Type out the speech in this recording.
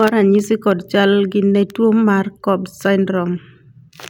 ranyisi kod chal gi ne tuo mar cobb syndrome